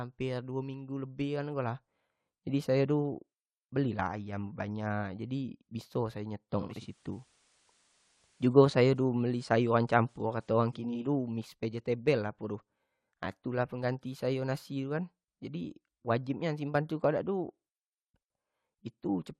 do sekitar duo mingguan lebih lah, jadi sayo tu beli lah, ayam banyak, jadi biso sayo nyetok disitu, jadi sayo ado beli sayuran campur atau kato orang kini ko mixed vegetable apo tu, itu lah pengganti nasi tu kan, jadi wajib nian simpan tu, kalo dak tu itu cepat